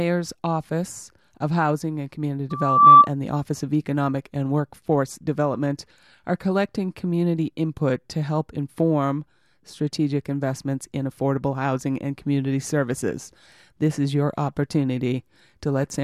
mayor's office of Housing and Community Development and the Office of Economic and Workforce Development are collecting community input to help inform strategic investments in affordable housing and community services. This is your opportunity to let San